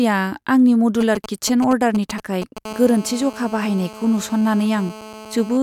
आंनि modular kitchen अर्डारनि थाखाय गोरोन्थि जखा बाहायनायखौ नुसन्नानै आं जोबोद